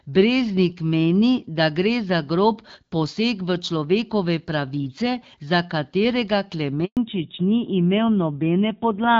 Breznik meni, da gre za grob poseg v človekove pravice, za katerega Klemenčič ni imel nobene podlage.